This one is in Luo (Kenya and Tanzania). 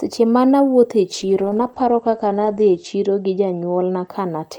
Seche mane awuotho e chiro naparo kaka nadhi e chiro gi jonyuolna kanatin.